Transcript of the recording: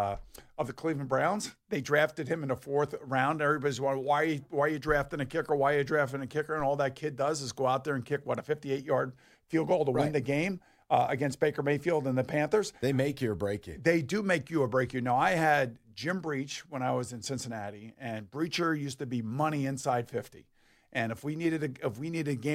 uh, of the Cleveland Browns? They drafted him in the fourth round. Everybody's wondering why why are you drafting a kicker? Why are you drafting a kicker? And all that kid does is go out there and kick what a fifty eight yard field goal to right. win the game. Uh, against Baker Mayfield and the Panthers. They make you or break you. They do make you or break you. Now, I had Jim Breech when I was in Cincinnati, and Breacher used to be money inside 50. And if we needed a, if we needed a game